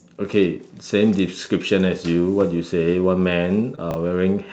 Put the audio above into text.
okay same description as you what you say one man uh wearing